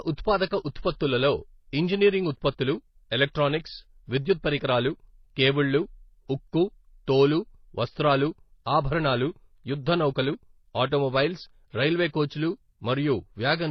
ఉత్పాదక ఉత్పత్తులలో ఇంజనీరింగ్ ఉత్పత్తులు, ఎలక్ట్రానిక్స్, విద్యుత్ పరికరాలు, కేబుళ్లు, ఉక్కు, తోలు, వస్త్రాలు, ఆభరణాలు, యుద్ధనౌకలు, ఆటోమొబైల్స్, రైల్వే కోచ్లు మరియు వ్యాగన్లు